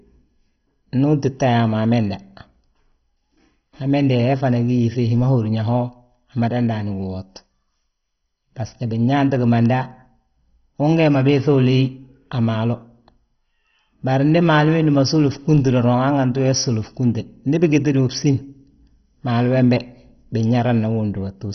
ndu utitta yaa mo amenda, amendi he, he fana gí yíŧe hi ma húri yaa ho, amada ndaani guwoot. Basgo binyaanti gimanda, ugee ma biiŧa uleey, a maalu. Bari ndi maalu wiindi ma sulu fngúnti doroŋ, hanganti wii ssuli fngúnte, ndi bigitidi wi bsín, maalu wembe inyaradna wi undúbatus.